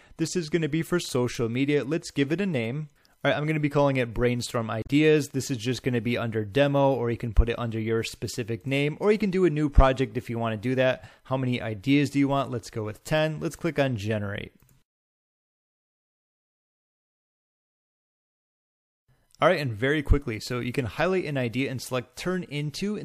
This is going to be for social media. Let's give it a name. All right, I'm going to be calling it brainstorm ideas. This is just going to be under demo, or you can put it under your specific name, or you can do a new project if you want to do that. How many ideas do you want? Let's go with 10. Let's click on generate. All right, and very quickly, so you can highlight an idea and select turn into in